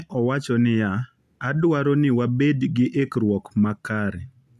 owacho niya: “Wadwaro ni wabed gi ikruok ma kare.”